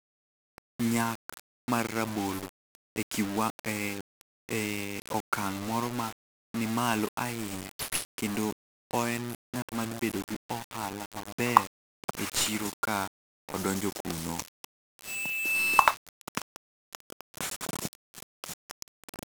nyak mar rabolo e okang' moro ma ni malo ahinya kendo en ng'atma dhibedo gi ohala maber e chiro ka odonjo kuno.